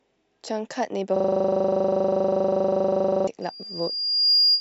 Changkat Neighbourhood Siglap Road